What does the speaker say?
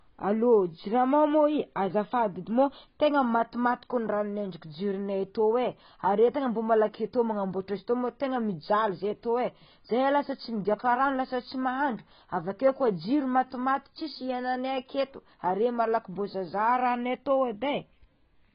Allô, jirama mô i? Azafady edy moa tegna matimaty kô ny ranonay ndraiky jironay tô e are tegna mbô malaky atô mba magnamboatra izy tô mô tegna mijaly zay tô zay lasa tsy migiaka rano lasa tsy mahandro, avakeo koa jiro matimaty tsisy hiaignanay aketo are malaky mba zahazaha ranonay atô edy e.